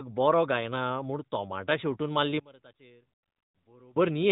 बरो गायना म्हूण तोमाटां शेंवटून मारलीं मरे ताचेर! बरोबर न्ही